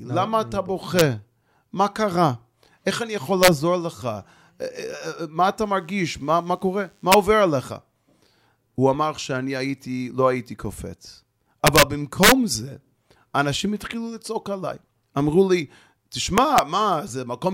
לא, למה לא, אתה לא, בוכה? מה קרה? איך אני יכול לעזור לך? אה, אה, אה, מה אתה מרגיש? מה, מה קורה? מה עובר עליך? הוא אמר שאני הייתי, לא הייתי קופץ. אבל במקום זה, אנשים התחילו לצעוק עליי. אמרו לי, תשמע, מה, זה מקום